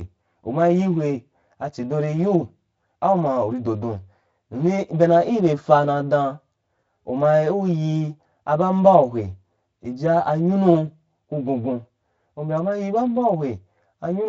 uma yi hwe a chidon ri yiu auma uri dodon, aumi benbe fa na dan u mai u yi ba mbau hwe jijia anyunun kugun-gun umbya uma yi ba mbenu hwe anyumuu